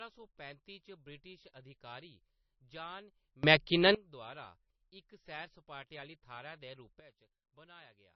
सौ पैंती च ब्रिटिश अधिकारी जॉन मेकिनन द्वारा इक सैर-सपाटे आह्‌ली थाह्‌‌‌रै दे रूपै च बनाया गेआ।